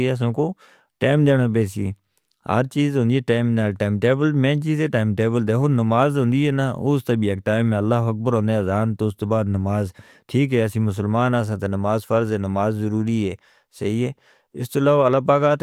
کہ اسن کو ٹائم دینا بیسی ہر چیز ہونی ہے۔ ٹائم نال ٹائم ٹیبل مین چیز ہے۔ ٹائم ٹیبل دیکھو، نماز ہونی ہے نا اس تا بھی ایک ٹائم ہے۔ اللہ اکبر، انی اذان تیسٹ بار نماز ٹھیک ہے۔ ایسی مسلمان ہاں سانتے نماز فرض ہے، نماز ضروری ہے۔ اس طرح اللہ پاکا تے